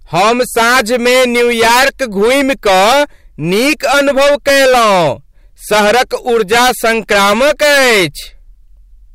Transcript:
हम साँझमे न्यूयार्क घुमि कऽ नीक अनुभव कयलहुँ। शहरक ऊर्जा संक्रामक अछि।